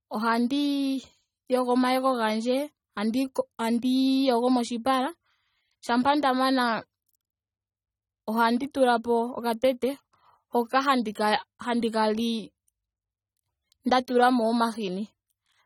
ohandi yogo omayego gandje. andi ko- andiiyogo moshipala. Shampa nda mana ohandi tulapo okatete hoka handi handi ka li nda tulamo omahini.